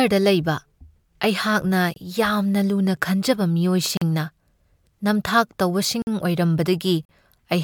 ꯂꯩꯕ ꯑꯩꯍꯥꯛꯅ ꯌꯥꯝꯅ ꯂꯨꯅ ꯈꯟꯖꯕ ꯃꯤꯑꯣꯏꯁꯤꯡꯅ ꯅꯝꯊꯥꯛ ꯇꯧꯕꯁꯤꯡ ꯑꯣꯏꯔꯝꯕꯗꯒꯤ